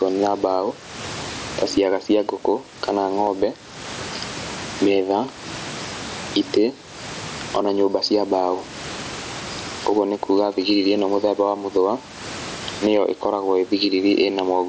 na mbaũ, ta ciaga cia ngũkũ kana ng'ombe, metha, itĩ, ona nyũmba cia mbaũ. Ũguo nĩ kuga thigiriri ĩno mũthemba wa mũthũa, nĩyo ĩkoragwo ĩ thigiriri ĩna moguni